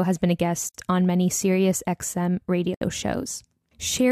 has been a guest on many XM radio shows. Sherry